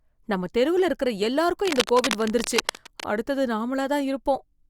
நம்ம தெருவுல இருக்கற எல்லாருக்கும் இந்த கோவிட் வந்துருச்சு, அடுத்தது நாமளா தான் இருப்போம்.